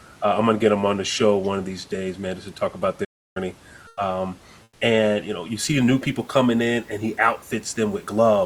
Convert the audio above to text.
Uh, I'm going to get them on the show one of these days, man, just to talk about their journey. Um, and, you know, you see new people coming in and he outfits them with gloves,